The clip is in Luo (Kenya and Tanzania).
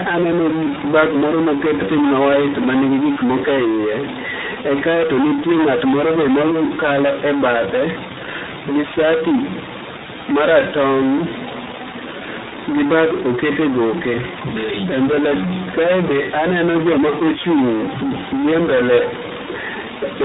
aneno bag moro moket piny ma white manigi gik moko eiye. Kaeto nitie ng'at moro be makalo e bathe gi sati maratong' gi bag okete goke .E mbele kae be aneno joma ochung' gi e mbele e